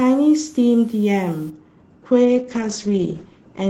Chinese Steamed Yam Kueh Kaswi